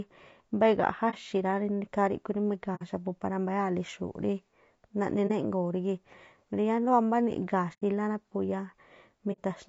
mbá igaꞌjá xi̱ rá, ikhaa ríꞌkhui̱ rí mi̱ga̱a̱n xa̱bu̱ para mbayáa̱le xu̱u̱ꞌ rí naꞌniꞌ néꞌngo̱̱o̱ rí gii̱. Rí yáá ríndoo̱ wámbá niꞌga̱a̱ xtílá rá pú yáa mi̱ta̱xna̱a